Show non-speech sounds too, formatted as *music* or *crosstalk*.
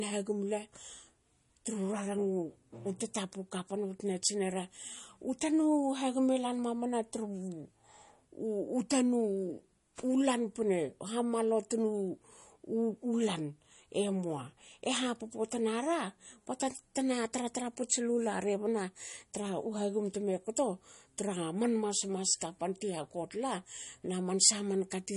hagum ela- *hesitation* tru rarangu tatapa kapan betna tsinera u tanu *hesitation* hagum e lan mamana tru *hesitation* tanu lan pne uha malotnu *hesitation* ulan. emua hapopo tnara. pota tena tra- tra puts lula rebna tra u hagum tra man mas maska panti ha kotla na man saha man ti